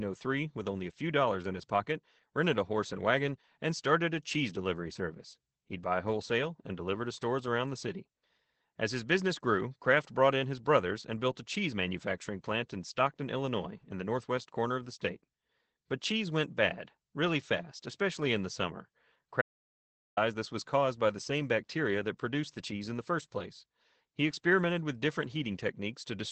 1903 with only a few dollars in his pocket, rented a horse and wagon, and started a cheese delivery service. He'd buy wholesale and deliver to stores around the city. As his business grew, Kraft brought in his brothers and built a cheese manufacturing plant in Stockton, Illinois, in the northwest corner of the state. But cheese went bad, really fast, especially in the summer. Kraft this was caused by the same bacteria that produced the cheese in the first place. He experimented with different heating techniques to